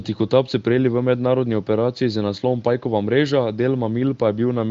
tihotapce prijeli v mednarodni operaciji z naslovom Pajkova mreža, del mamil pa je bil